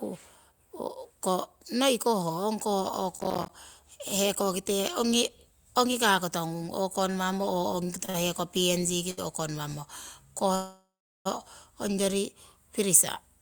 noi ko hoo nong koh hekokite ongi kakoto ngung ukowamo or ongi koto hekoki png oko ngawamo impa. ongori pirisa